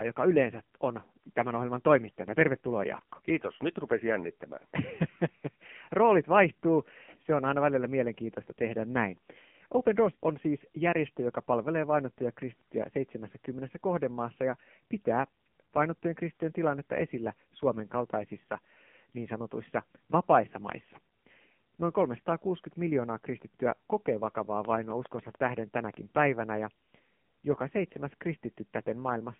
joka yleensä on tämän ohjelman toimittajana. Tervetuloa Jaakko. Kiitos, nyt rupesi jännittämään. Roolit vaihtuu, se on aina välillä mielenkiintoista tehdä näin. Open Doors on siis järjestö, joka palvelee vainottuja kristittyjä 70 kohdemaassa ja pitää vainottujen kristittyjen tilannetta esillä Suomen kaltaisissa niin sanotuissa vapaissa maissa. Noin 360 miljoonaa kristittyä kokee vakavaa vainoa uskonsa tähden tänäkin päivänä ja joka seitsemäs kristitty täten maailmassa